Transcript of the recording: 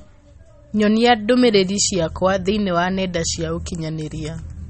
nyonia ndũmĩrĩri ciakwa thĩinĩ wa nenda cia ũkĩnyaniria